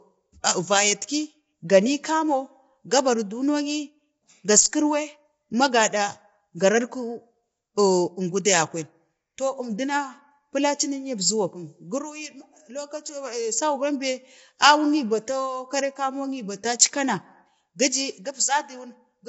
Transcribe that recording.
roo vayatki gari kamo ga bari dononyi gaskir wai ma ga ɗa ga rar ku, əmgudiya kwan, to əmduna pulacin yee əbzuwu pum, guruyi lokacu bee sau bembe awun ni bato kari kamong ni batau əekana, gi ji gipzadu